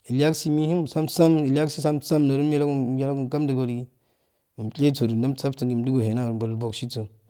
illyalsi muhimsamsam ilyaisi samsam jodoummelako ummelako gomju goili damsaftingoli umdugoye nanjoju bolbogitsiso